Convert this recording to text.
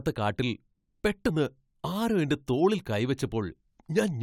കാട്ടിൽ പെട്ടെന്ന് ആരോ എൻ്റെ തോളിൽ കൈ വെച്ചപ്പോൾ ഞാൻ